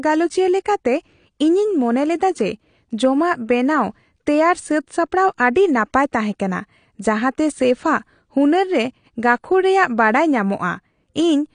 ᱜᱟᱞᱚᱪᱤᱭᱟᱹ ᱞᱮᱠᱟᱛᱮ, ᱤᱧᱤᱧ ᱢᱚᱱᱮ ᱞᱮᱫᱟ ᱡᱮ ᱡᱚᱢᱟᱜ ᱵᱮᱱᱟᱣ ᱮᱨᱭᱟᱜ ᱥᱟᱹᱛ ᱥᱟᱯᱲᱟᱣ ᱟᱹᱰᱤ ᱱᱟᱯᱟᱭ ᱛᱟᱦᱮᱸᱠᱟᱱᱟ, ᱡᱟᱦᱟᱸᱛᱮ ᱥᱮᱯᱷᱼᱟᱜ ᱦᱩᱱᱟᱹᱨ ᱨᱮ ᱜᱟᱹᱠᱷᱩᱲ ᱨᱮᱭᱟᱜ ᱵᱟᱰᱟᱭ ᱧᱟᱢᱚᱜᱼᱟ ᱾ ᱤᱧ